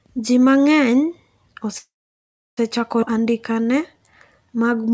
Ji mang`eny osechako andikene mag